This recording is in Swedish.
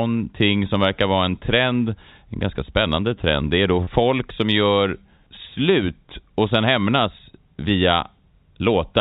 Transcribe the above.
någonting som verkar vara en trend, en ganska spännande trend. Det är då folk som gör slut och sen hämnas via låtar.